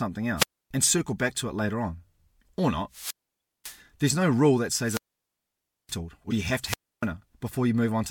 something else, and circle back to it later on. Or not. There's no rule that says settled or you have winner before you move on to